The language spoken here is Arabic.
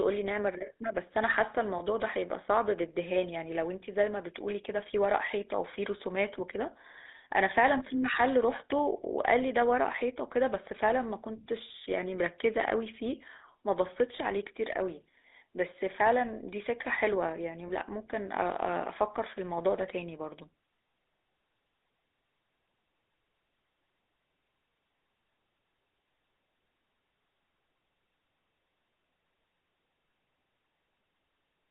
تقولي نعمل رسمة بس انا حاسة الموضوع ده هيبقى صعب بالدهان يعني لو انت زي ما بتقولي كده في ورق حيطة وفي رسومات وكده انا فعلا في محل روحته وقال لي ده ورق حيطه وكده بس فعلا ما كنتش يعني مركزه قوي فيه ما بصيتش عليه كتير قوي بس فعلا دي فكره حلوه يعني لا ممكن أ- أ- افكر في الموضوع ده تاني برضو